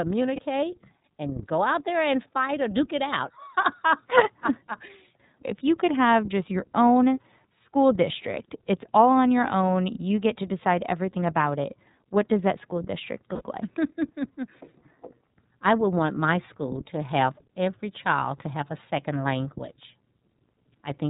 communicate and go out there and fight or duke it out. if you could have just your own school district. It's all on your own. You get to decide everything about it. What does that school district look like? I would want my school to have every child to have a second language. I think